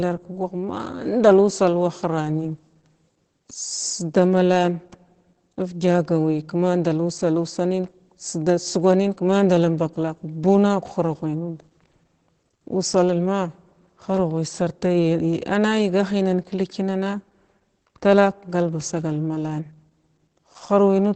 mina sida malan pvga gawiya suga nin madala baklaka bunagu hirgi nuda usalin ma hirgi sarta yiga ana yiga hinanan ki laknana taklo kalna sagal malan hirwi nuda